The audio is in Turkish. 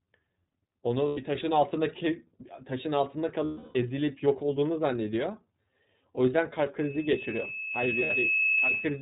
Onun bir taşın altındaki taşın altında kalıp ezilip yok olduğunu zannediyor. O yüzden kalp krizi geçiriyor. Hayır rüya değil. Kalp